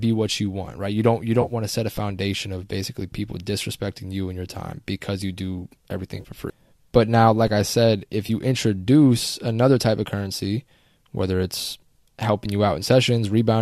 be what you want, right? You don't you don't want to set a foundation of basically people disrespecting you and your time because you do everything for free. But now, like I said, if you introduce another type of currency, whether it's helping you out in sessions, rebounding,